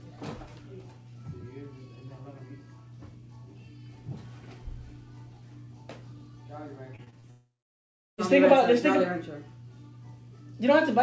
adventure. Just think about Just think about it. You don't have to